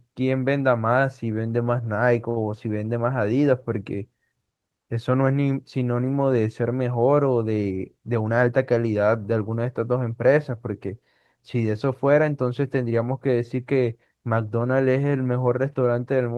quién venda más, si vende más Nike o si vende más Adidas, porque eso no es ni sinónimo de ser mejor o de, de una alta calidad de alguna de estas dos empresas, porque si de eso fuera, entonces tendríamos que decir que McDonald's es el mejor restaurante del